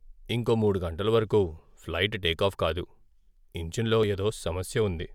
ఇంకో మూడు గంటల వరకు ఫ్లైట్ టేకాఫ్ కాదు. ఇంజన్లో ఏదో సమస్య ఉంది.